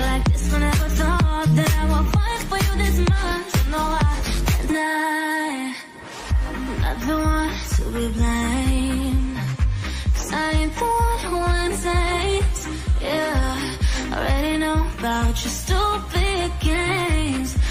to be blamed Cause I ain't the one who ends aims Yeah, already know about your stupid games